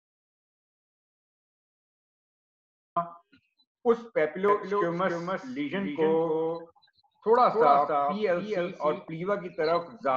उस पेपिलोस्क्यूमस लिजन लीजन को थोड़ा सा पीएलसी और प्लीवा की तरफ